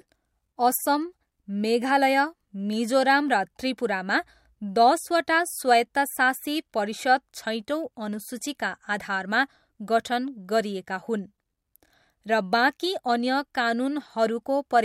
असम, मेघालय, मिजोरम र त्रिपुरामा दसवटा स्वायत्तशासी परिषद छैटौँ अनुसूचीका आधारमा गठन गरिएका हुन् र बाँकी अन्य कानुनहरूको